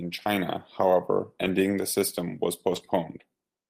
in China, however, ending the system was postponed.